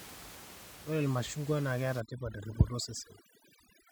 ore ilmashung'ua naa keeta tipat terripoto osesen